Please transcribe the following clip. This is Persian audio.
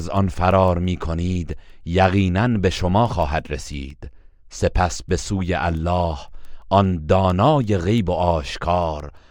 آن فرار می کنید یقینا به شما خواهد رسید سپس به سوی الله آن دانای غیب و آشکار